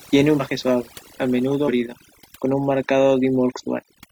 Tienen un plumaje suave, a menudo colorido, con un marcado dimorfismo sexual.